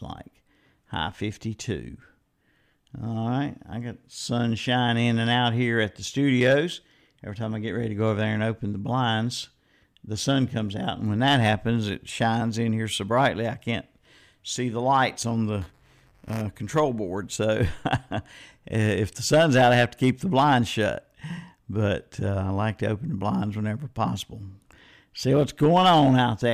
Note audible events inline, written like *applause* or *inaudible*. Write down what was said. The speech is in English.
like. High 52. All right, I got sunshine in and out here at the studios. Every time I get ready to go over there and open the blinds, the sun comes out, and when that happens, it shines in here so brightly I can't see the lights on the uh, control board. So *laughs* if the sun's out, I have to keep the blinds shut. But uh, I like to open the blinds whenever possible see what's going on out